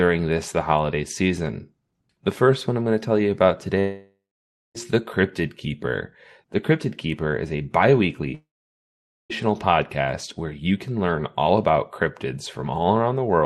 during this, the holiday season. The first one I'm going to tell you about today The Cryptid Keeper. The Cryptid Keeper is a biweekly educational podcast where you can learn all about cryptids from all around the